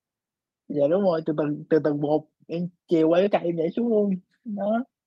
dạ đúng rồi từ tầng từ tầng một em chiều qua cái cây em nhảy xuống luôn đó